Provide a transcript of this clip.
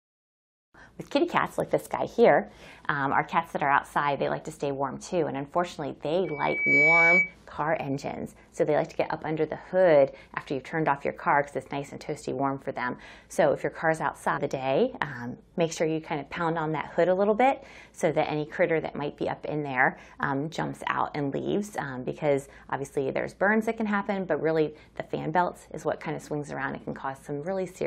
with kitty cats like this guy here. Um, our cats that are outside, they like to stay warm too. And unfortunately, they like warm car engines. So they like to get up under the hood after you've turned off your car because it's nice and toasty warm for them. So if your car's outside the day, um, make sure you kind of pound on that hood a little bit so that any critter that might be up in there um, jumps out and leaves um, because obviously there's burns that can happen, but really the fan belt is what kind of swings around and can cause some really